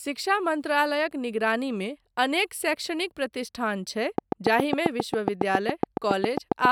शिक्षा मन्त्रालयक निगरानीमे अनेक शैक्षणिक प्रतिष्ठान छै, जाहिमे विश्वविद्यालय, कॉलेज, आ